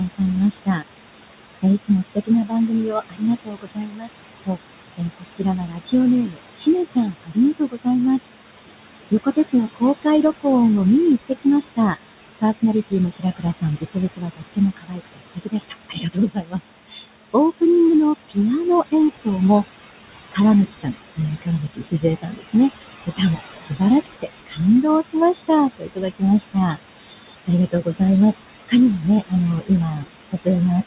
ださいましたえいつも素敵な番組をありがとうございますと、えこちらはラジオネーム姫さんありがとうございます横手市の公開録音を見に行ってきましたパーソナリティの白倉さん実物はとっても可愛くて素敵でしたありがとうございますオープニングのピアノ演奏も川口さん、えー、川口静江さんですね歌も素晴らしくて感動しましたといただきましたありがとうございます他にもねあの今 FM 秋田